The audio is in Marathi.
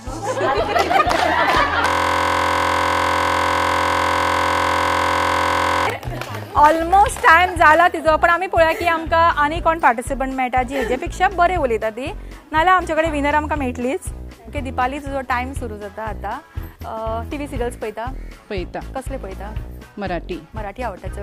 ऑलमोस्ट टायम झाला तिजो पण आम्ही पळया की आमकां आनी कोण पार्टिसिपंट मेळटा जी हेजे पेक्षा बरें उलयता ती नाजाल्यार आमचे विनर आमकां मेळटलीच ओके दिपाली तुजो टायम सुरू जाता आता टी व्ही सिरियल्स पळयता पळयता कसले पळयता मराठी मराठी आवडटा